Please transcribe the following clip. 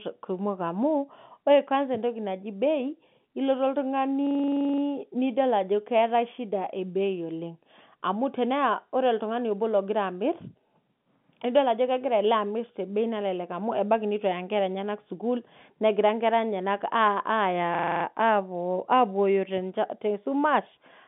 kumok amu ore kwanza bei ilotu oltungani nidol ajo keetae shida ebei oleng amu tenaa oltungani obo logira amir nidol ajo kegira ele amir tebei nalelek amu ebaiki neitu eya nkera enyenak sukuul negira nkera enyenak aaa aapuo apuoyo tesumash